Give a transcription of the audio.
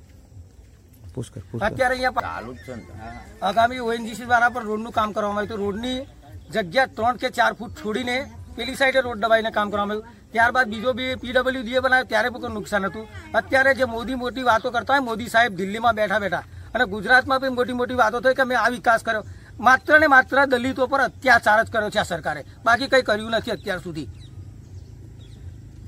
Oscar Oscar અત્યારે અહીંયા ચાલુ છે ને આ ગામી ઓએનજીસી દ્વારા પર રોડનું કામ કરવામાં આવે તો રોડની જગ્યા 3 કે 4 ફૂટ છોડીને પેલી સાઈડે રોડ દબાઈને કામ કરવામાં આવે ત્યારબાદ બીજો બી પીએડબલ બનાવ ત્યારે પોતા નુકસાન હતું અત્યારે જે મોડી મોટી વાતો કરતા હોય મોદી સાહેબ દિલ્હીમાં બેઠા બેઠા અને ગુજરાતમાં પણ મોટી મોટી વાતો થાય કે અમે આ વિકાસ કર્યો માત્ર ને માત્ર દલિતો પર અત્યાર ચાર્જ કર્યો છે આ સરકારે બાકી કઈ કર્યું નથી અત્યાર સુધી